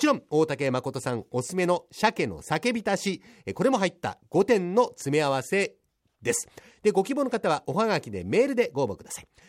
ちろん、大竹誠さんおすすめの鮭の酒浸し、これも入った5点の詰め合わせです。で、ご希望の方はおはがきでメールでご応募ください。